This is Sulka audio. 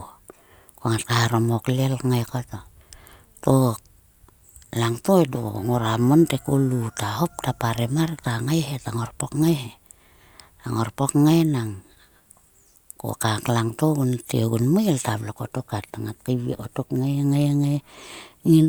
Ko ngat kaeharom o klel kngai kotok. To edo langto ngora mon te ko lu ta hop ta parem mar ta ngai he. Ta ngor pok ngai nang, ko kak langto ogunte. Ogun meil ta vle kotok kat. He ngat keivie kotok ngai, ngai. Ngin